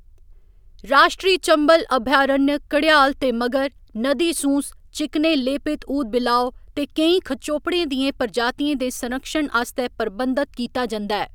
राश्ट्री चंबल अभयारण्य घड़ियाल ते मगर, नदी सूँस, चिकने लेपित ऊदबिलाव ते केईं खचोपड़ें दियें प्रजातियें दे संरक्षण आस्तै प्रबंधत कीता जंदा ऐ।